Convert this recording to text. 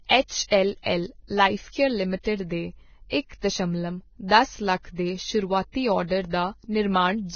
HLL Lifecare Limited ਦੇ ਇਕ ਦਸ਼ਮਲਵ ਦਸ ਲੱਖ ਦੇ ਸ਼ੁਰੂਆਤੀ ਆਰਡਰ ਦਾ ਨਿਰਮਾਣ